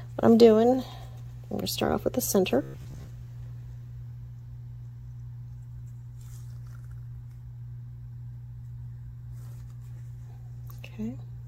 what I'm doing. I'm going to start off with the center.